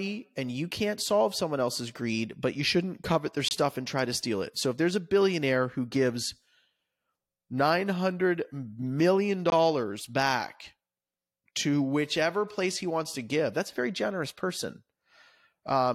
and you can't solve someone else's greed, but you shouldn't covet their stuff and try to steal it. So if there's a billionaire who gives $900 million back to whichever place he wants to give, that's a very generous person. Um,